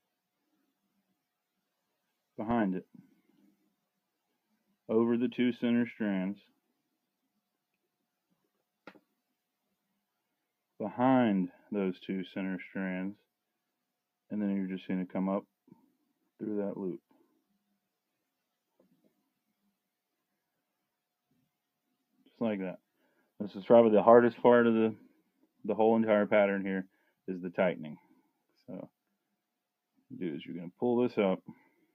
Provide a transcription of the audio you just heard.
behind it. Over the two center strands. Behind those two center strands. And then you're just gonna come up through that loop. Just like that. This is probably the hardest part of the the whole entire pattern here is the tightening. So do is you're going to pull this up,